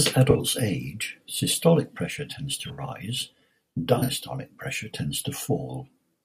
adults age, systolic pressure tends to rise and diastolic pressure tends to fall.